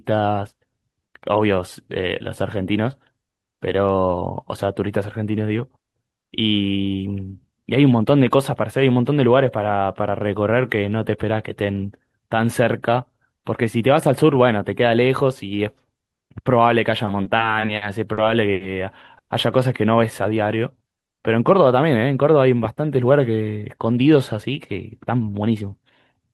turistas obvios, eh, los argentinos, pero, o sea, turistas argentinos, digo. Y, y hay un montón de cosas para hacer, hay un montón de lugares para, para recorrer que no te esperás que estén tan cerca, porque si te vas al sur, bueno, te queda lejos y es probable que haya montañas, es probable que haya cosas que no ves a diario. Pero en Córdoba también, ¿eh? En Córdoba hay bastantes lugares que, escondidos así que están buenísimos.